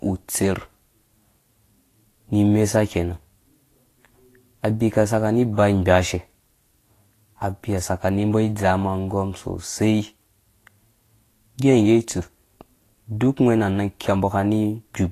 utser ni mesa kenan abika sakani isa gbashe abiha saka mbɔ dzamum agɔm sosei ngge ha ngge tsu duk wghɛ̃na nanf kiha mbɔ kani gbubi